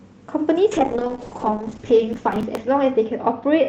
companies have no qualms paying fines as long as they can operate